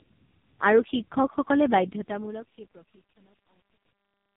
আৰু শিক্ষকসকলে বাধ্যতামূলক সেই প্ৰশিক্ষণত অংশগ্ৰহণ কৰিব